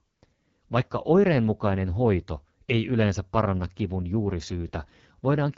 Vaikka oireenmukainen hoito ei yleensä paranna kivun juurisyytä, voidaan